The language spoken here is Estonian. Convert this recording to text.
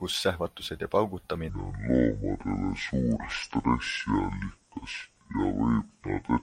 valgussähvatused ja paugutamine on loomadele suur stressiallikas ja võib nad